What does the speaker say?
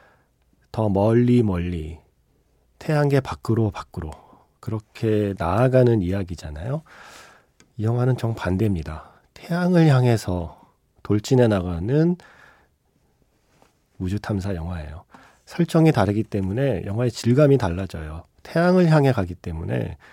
더 멀리 멀리 태양계 밖으로 밖으로 그렇게 나아가는 이야기잖아요. 이 영화는 정반대입니다. 태양을 향해서 돌진해 나가는 우주 탐사 영화예요. 설정이 다르기 때문에 영화의 질감이 달라져요. 태양을 향해 가기 때문에